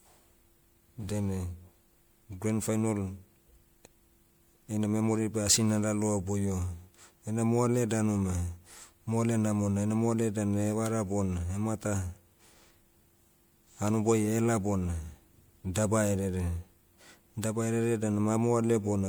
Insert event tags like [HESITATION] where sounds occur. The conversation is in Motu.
Dainai, grand final, ena memory beh asi nalaloa boio. Ena moale danu ma, moale namona na moale dan evara bona emata, hanoboi ela bona, daba [HESITATION] rere. Daba [HESITATION] rere danu ma amoale bona